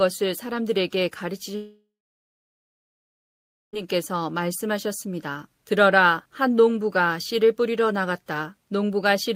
것을 사람들에게 가르치셨습니다. 예수님께서 말씀하셨습니다. 들어라, 한 농부가 씨를 뿌리러 나갔다. 농부가 씨를